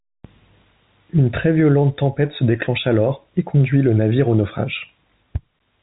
Une très violente tempête se déclenche alors et conduit le navire au naufrage.